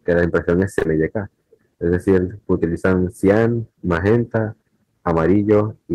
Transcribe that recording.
que la impresión es CMYK. Es decir, utilizan cian, magenta, amarillo